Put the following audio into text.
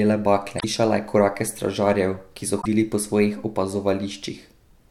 gorele bakle slišala je korake stražarjev, ki so hodili po svojih opazovališčih.